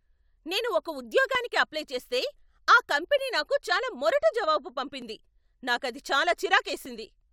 నేను ఒక ఉద్యోగానికి అప్లై చేస్తే, ఆ కంపెనీ నాకు చాలా మొరటు జవాబు పంపింది, నాకది చాలా చిరాకేసింది.